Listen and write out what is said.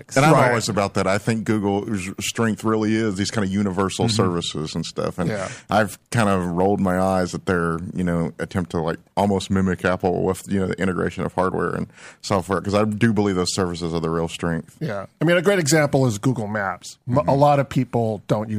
And I'm right. always about that. I think Google's strength really is these kind of universal mm-hmm. services and stuff. And yeah. I've kind of rolled my eyes at their, you know, attempt to like almost mimic Apple with, you know, the integration of hardware and software because I do believe those services are the real strength. Yeah. I mean, a great example is Google Maps. Mm-hmm. A lot of people don't use